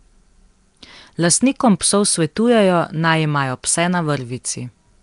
Lastnikom psov svetujejo, naj imajo pse na vrvici.